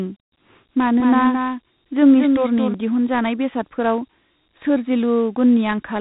मानोना जोंनि स्ट'रनि दिहुनजानाय बेसादफोराव सोरजिलु गुननि आंखाल